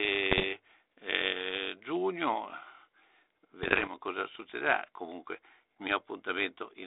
giugno, vedremo cosa succederà. Comunque il mio appuntamento in